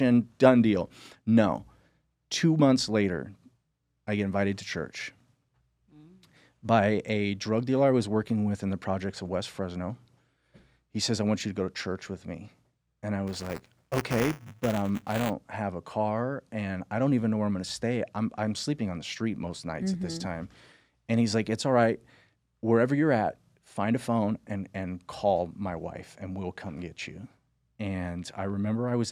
Done deal. No. Two months later, I get invited to church by a drug dealer I was working with in the projects of West Fresno. He says, I want you to go to church with me. And I was like, okay, but um, I don't have a car and I don't even know where I'm going to stay. I'm, I'm sleeping on the street most nights mm-hmm. at this mm-hmm. time. And he's like, it's all right. Wherever you're at, find a phone and, and call my wife and we'll come get you. And I remember I was